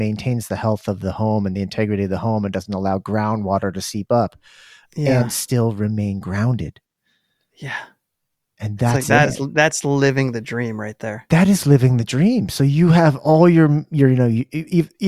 maintains the health of the home and the integrity of the home and doesn't allow groundwater to seep up yeah. and still remain grounded. Yeah and that's like that is, that's living the dream right there that is living the dream so you have all your your you know you,